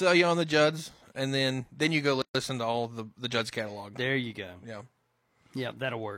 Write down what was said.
sell you on the Judds, and then then you go listen to all the the Judds catalog. There you go. Yeah. Yeah, that'll work.